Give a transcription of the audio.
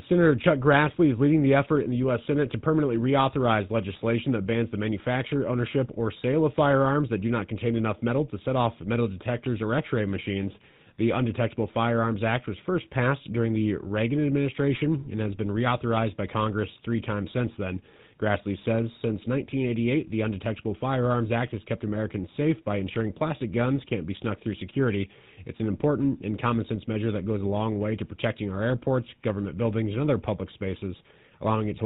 Senator Chuck Grassley is leading the effort in the U.S. Senate to permanently reauthorize legislation that bans the manufacture, ownership, or sale of firearms that do not contain enough metal to set off metal detectors or x ray machines the Undetectable Firearms Act was first passed during the Reagan administration and has been reauthorized by Congress three times since then. Grassley says since 1988, the Undetectable Firearms Act has kept Americans safe by ensuring plastic guns can't be snuck through security. It's an important and common sense measure that goes a long way to protecting our airports, government buildings, and other public spaces. Allowing it to